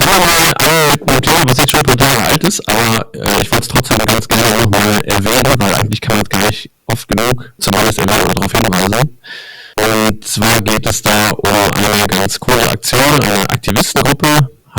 fangen wir mal an mit einem Thema, was jetzt schon ein paar Tage alt ist, aber äh, ich wollte es trotzdem ganz gerne nochmal erwähnen, weil eigentlich kann man es gar nicht oft genug zumindest erwähnen oder darauf hinweisen. Und zwar geht es da um eine ganz coole Aktion. Eine Aktivistengruppe